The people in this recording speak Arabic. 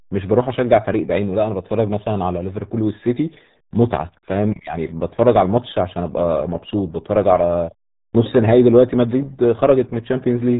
مش بروح اشجع فريق بعينه لا انا بتفرج مثلا على ليفربول والسيتي متعه فاهم يعني بتفرج على الماتش عشان ابقى مبسوط بتفرج على نص نهائي دلوقتي مدريد خرجت من الشامبيونز ليج